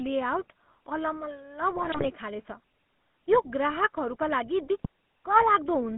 Layout अलमल्ल बनाउने खाले छ। यो ग्राहकहरूका लागि दिक्कलाग्दो हुन्छ।